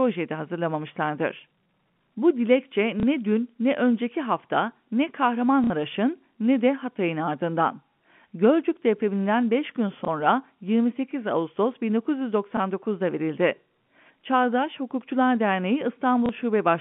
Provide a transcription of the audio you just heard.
projede hazırlamamışlardır. Bu dilekçe ne dün ne önceki hafta ne Kahramanmaraş'ın ne de Hatay'ın ardından. Gölcük depreminden 5 gün sonra 28 Ağustos 1999'da verildi. Çağdaş Hukukçular Derneği İstanbul Şube